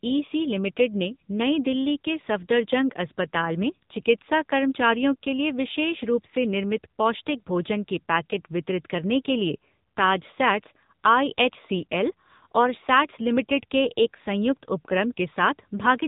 ई C limited ने नई दिल्ली के सफ़दरजंग अस्पताल में चिकित्सा कर्मचारियों के लिए विशेष रूप से निर्मित पौष्टिक भोजन के पैकेट वितरित करने के लिए Taj SATS I H C L और सैट्स लिमिटेड के एक संयुक्त उपक्रम के साथ भागीदारी